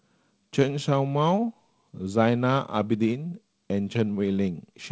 Chen Show Mao Zainal Abidin and Chan Wei Ling